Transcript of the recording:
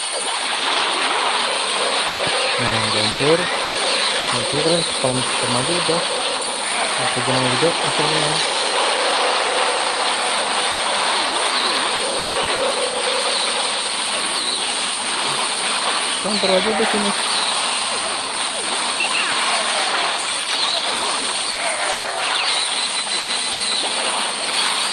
Nah, hancur. Hancur kan, kalau mampu udah. Bagaimana juga hasilnya nama. Kan terwajib di sini.